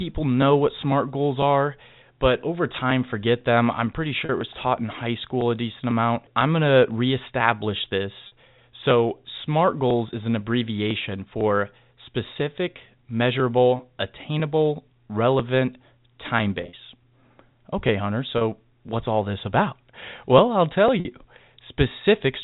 people know what SMART goals are but over time forget them. I'm pretty sure it was taught in high school a decent amount. I'm going to reestablish this. So, SMART goals is an abbreviation for specific, measurable, attainable, relevant, time base. Okay, Hunter, so what's all this about? Well, I'll tell you. Specific,